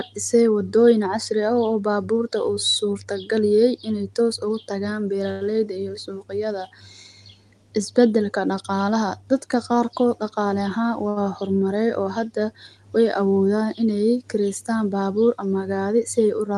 ladisay wadoyin casri ah oo baburta oo sorta galiyey inu toos utagan beraleyda iyo suqyada isbadalka daqalaha dadka qarkod daqala ahan waa hormaray oo hadaa wey awodan iney kirestan babur ama gari sii ey